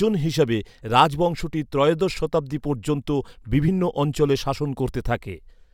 হিসাবে, রাজবংশটি ত্রয়োদশ শতাব্দী পর্যন্ত বিভিন্ন অঞ্চলে শাসন করতে থাকে।